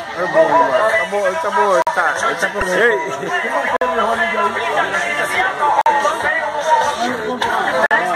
É bom, mano. Tá bom, tá bom, tá. tá procurando.